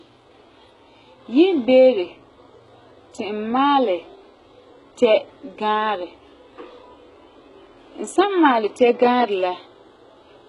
yiimbeere ti n maalɛ tɛa gãarɛ. N san maalɛ tɛa gãarɛ la,